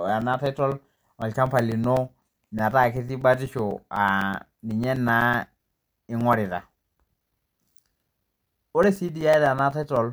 ena taitol olchamba lino metaa ketii batisho aaninye naa ing'orita/ Ore sii dii ieta ena taitol